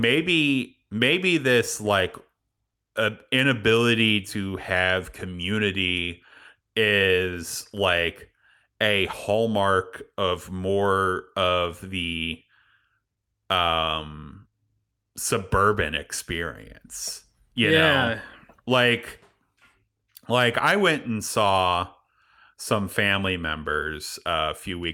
maybe, maybe this like uh, inability to have community is like a hallmark of more of the um suburban experience you yeah. know like like i went and saw some family members uh, a few